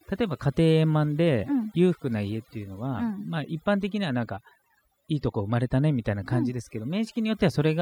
例えば家庭円満で裕福な家っていうのは、まあ一般的にはなんかいいとこ生まれたねみたいな感じですけど、うん、面識によってはそれ